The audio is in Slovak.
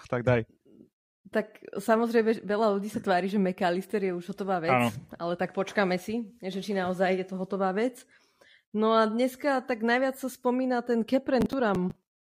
tak daj. Tak samozrejme, veľa ľudí sa tvári, že McAllister je už hotová vec, ano. ale tak počkáme si, že či naozaj je to hotová vec. No a dneska tak najviac sa spomína ten Kepren Turam,